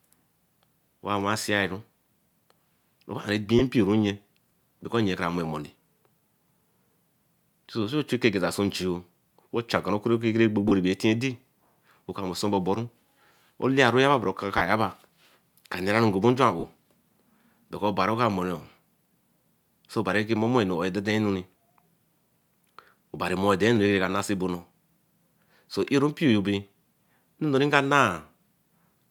Wa wain cearu babiompioronye because nye ca momoni so so chu egeta sonchiyo wo chan ekon ko gbo gbo ragbo tiende wosun woboru olaye ya kayaba ka nera oo ogu bonjo aowe because obari re ka mor re obari re ka mor mor enu or dein enu obari mor dein enu ra ke nase bo nor so ero-mpio bay nnorinkanae